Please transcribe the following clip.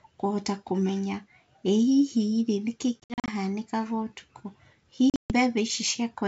kũhota kũmenya ĩ hihi rĩ, nĩ kĩĩ kĩrahanĩkaga ũtukũ? Hihi mbembe ici ciakwa